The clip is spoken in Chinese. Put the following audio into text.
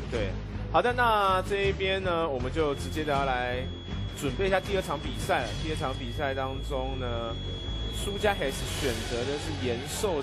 对，好的，那这一边呢，我们就直接都要来准备一下第二场比赛了。第二场比赛当中呢，输家还是选择的是延寿